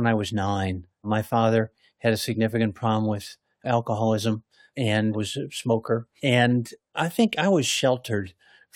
when I was nine. My father had a significant problem with alcoholism and was a smoker. And I think I was sheltered